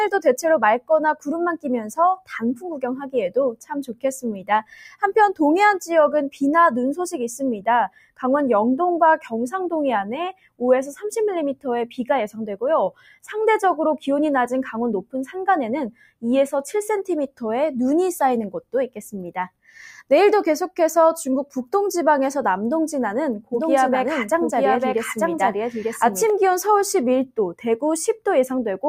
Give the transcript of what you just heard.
하늘도 대체로 맑거나 구름만 끼면서 단풍 구경하기에도 참 좋겠습니다. 한편 동해안 지역은 비나 눈소식 있습니다. 강원 영동과 경상동 해안에 5에서 30mm의 비가 예상되고요. 상대적으로 기온이 낮은 강원 높은 산간에는 2에서 7cm의 눈이 쌓이는 곳도 있겠습니다. 있습니다. 내일도 계속해서 중국 북동지방에서 남동진하는 고기압의 가장자리에 들겠습니다. 아침 기온 서울 11도, 대구 10도 예상되고